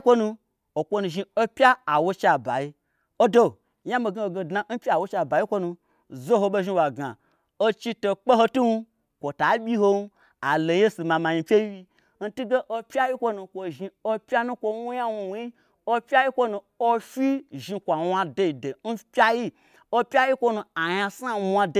kwonu okwonu zhni opya awo cha bayi odo nya migna hoge dna n pya awo che abayi n kwonu zoho ɓei zhni wa gna ochi to kpe hotun kwota ɓyi hom ailo yeisu mama nyi pyei wyi ntunge opyai n kwonu kwo zhni opya nu n kwo wnunya wnuwnui opyai n kwonu ofyi zhni kwoa wna dai dai dai n pya yi. opyai n kwonu anyasna mwa